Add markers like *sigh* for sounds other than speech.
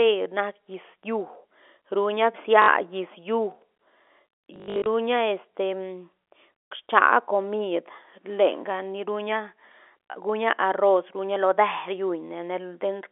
nac hïs llú ruña bsia hïs llú lli- ruña *hesitation* schaa comid lenga ni ruña *hesitation* guña arroz ruña lo deë riuñ ne- ne den